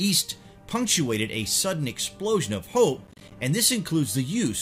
East punctuated a sudden explosion of hope, and this includes the use